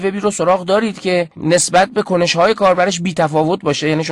وبی رو سراغ دارید که نسبت به کنش های کاربرش بی تفاوت باشه یعنی شما